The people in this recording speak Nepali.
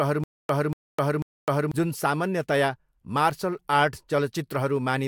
जुन सामान्यतया 'मार्सल आर्ट' चलचित्रहरू